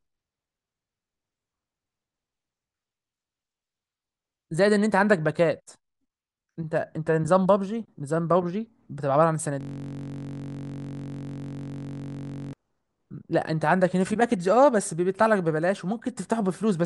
زائد ان انت عندك باكات انت انت نظام بابجي نظام بابجي بتبقى عباره عن صناديق لا انت عندك هنا في باكج اه بس بي- بيطلع لك ببلاش وممكن تفتحه بفلوس بس